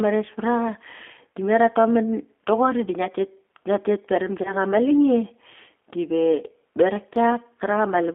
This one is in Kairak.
ma resparaqa dime ratoman doqori di ngia tet peram gianga ma lange dive berak kiak karak ama